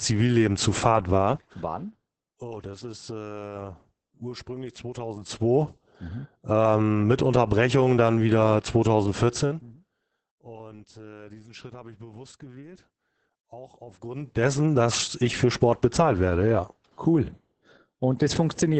Zivilleben zu fad war. Wann? Oh, das ist äh, ursprünglich 2002. Mhm. Ähm, mit Unterbrechung dann wieder 2014. Mhm. Und äh, diesen Schritt habe ich bewusst gewählt. Auch aufgrund dessen, dass ich für Sport bezahlt werde, ja. Cool. Und das funktioniert.